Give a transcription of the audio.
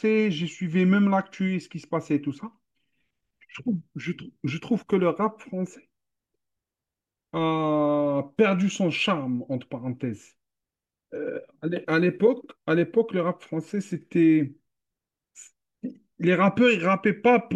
j'ai suivi même l'actu et ce qui se passait et tout ça. Je trouve, je trou- je trouve que le rap français a perdu son charme, entre parenthèses. Euh, à l'é- à l'époque, à l'époque, le rap français, c'était... Les rappeurs, ils rappaient pas pour